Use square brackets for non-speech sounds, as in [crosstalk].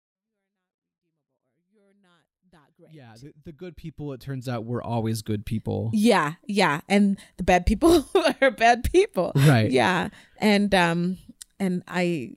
you are not redeemable or you're not that great. Yeah, the, the good people, it turns out, were always good people. Yeah, yeah. And the bad people [laughs] are bad people. Right. Yeah. And um and I